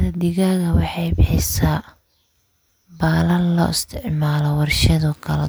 digaaga waxay bixisaa baalal loo isticmaalo warshado kala